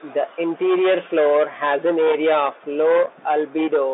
The interior floor has an area of low-albedo